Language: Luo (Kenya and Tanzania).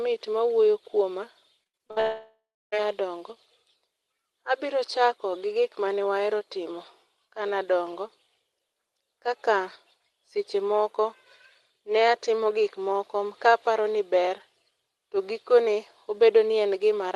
mamit mawuoyo kuoma, mar adongo. Abiro chako gi gik mane wahero timo, ka ne adongo. Kaka seche moko, ne atimo gik moko ka aparo ni ber, to gikone obedo ni en gima